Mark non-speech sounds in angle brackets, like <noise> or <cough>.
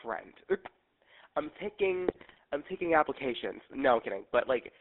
friend. <laughs> I'm taking I'm taking applications. No, I'm kidding. But like